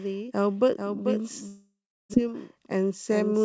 Pillai Albert Winsemius and Samuel